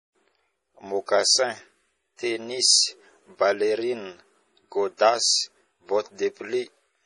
Mokasin, tenis, gôdasy, bote de pluis, balerine